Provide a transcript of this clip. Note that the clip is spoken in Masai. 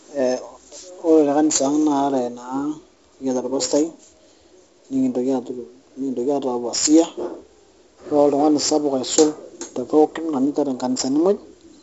Ore tekanisa ang' na ore naa ekiata orpasai, nikintoki aata opasia, ore oltung'ani sapuk aisul tepookin na ninye oitore nkanisani moj,